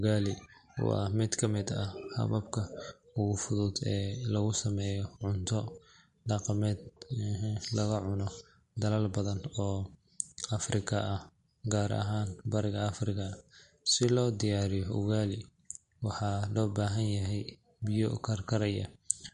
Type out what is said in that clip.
ugali waa mid ka mid ah hababka ugu fudud ee lagu sameeyo cunto dhaqameed laga cuno dalal badan oo Afrika ah, gaar ahaan Bariga Afrika. Si loo diyaariyo ugali, waxaa loo baahan yahay biyo karkaraya